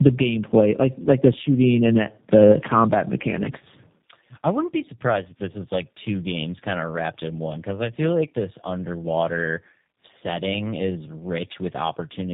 the gameplay, like like the shooting and that the combat mechanics. I wouldn't be surprised if this is like two games kind of wrapped in one because I feel like this underwater setting is rich with opportunity